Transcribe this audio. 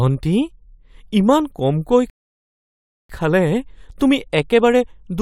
ভণ্টি, ইমান কমকৈ খালে তুমি একেবাৰে